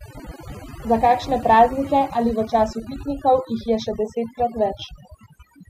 Za kakšne praznike ali v času piknikov jih je še desetkrat več.